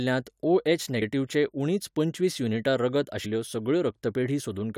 जिल्ल्यांत O H negative चे उणींच पंचवीस युनिटां रगत आशिल्ल्यो सगळ्यो रक्तपेढी सोदून काड.